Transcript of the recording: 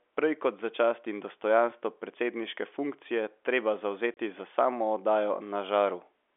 prej kot za čast in dostojanstvo predsedniške funkcije, treba zavzeti za samo oddajo Na žaru.